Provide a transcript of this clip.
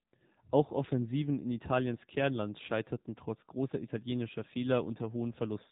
Auch Offensiven in Italiens Kernland scheiterten trotz großer italienischer Fehler unter hohen Verlusten.